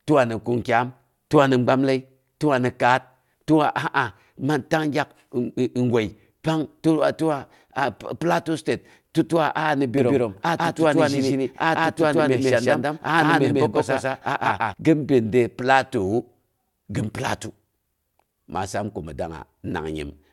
tɨwa ni kungkyaam, tɨwa tɨwa ni gbamlah tɨwa ni kaar, tiwa aa, maan tang gyak goi pang tɨwa a plateau state. Tɨtiwa aa ni birom, aa titiwa ni zhini, aa ti gwa ni myes shendam, aa ni myes bokkossa aa, gin bin de platowu gin platu. Maa saam ko mi dangnga nang nyim.